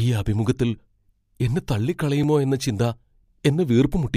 ഈ അഭിമുഖത്തിൽ എന്നെ തള്ളിക്കളയുമോ ചിന്ത എന്നെ വീർപ്പുമുട്ടിക്കുന്നു.